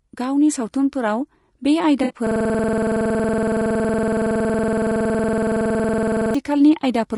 गावनि सावथुनफोराव बे आयदाफोराव आथिखालनि